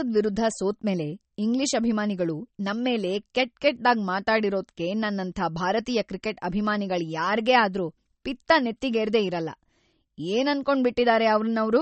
ವಿರುದ್ಧ ಸೋತ್ಮೇಲೆ ಇಂಗ್ಲಿಷ್ ಅಭಿಮಾನಿಗಳು ನಮ್ಮೇಲೆ ಕೆಟ್ಕೆಟ್ದಾಗ್‌ ಮಾತಾಡಿರೋದ್ಕೆ ನನ್ನಂಥ ಭಾರತೀಯ ಕ್ರಿಕೆಟ್ ಅಭಿಮಾನಿಗಳ್‌ ಯಾರ್ಗೇ ಆದ್ರೂ ಪಿತ್ತ ನೆತ್ತಿಗೇರ್ದೇ ಇರಲ್ಲ! ಏನನ್ಕೊಂಡ್ಬಿಟಿದಾರೆ ಅವ್ರ್ನ್ ಅವ್ರು!